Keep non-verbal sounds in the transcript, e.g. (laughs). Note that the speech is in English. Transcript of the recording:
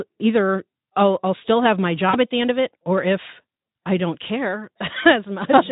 either, I'll, I'll still have my job at the end of it, or if I don't care (laughs) as much